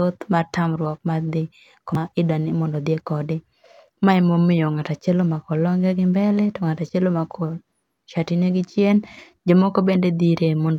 mar tamruok mar dhi kuma idwa nimondo odhiye kode, ma emomiyo ng'ato achiel omako longe gi mbele to ng'ato achiel omako satine gi chien. Jomoko bende dhire mondo